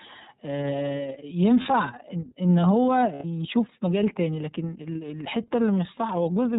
آه ينفع ان, إن هو يشوف مجال تاني لكن ال- الحتة اللي مش صح او جزء